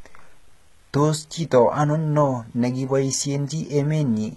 tos chito anonon ne kiboisiechi emet nyin